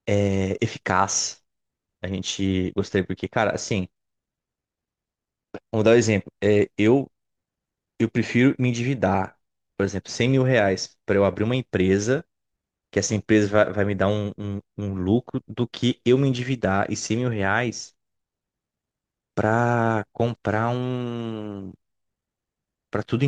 é, eficaz. A gente gostaria, porque, cara, assim, vamos dar um exemplo. É, eu, eu prefiro me endividar, por exemplo, 100 mil reais para eu abrir uma empresa que essa empresa vai, vai me dar um, um, um lucro do que eu me endividar e 100 mil reais para comprar um. para tudo em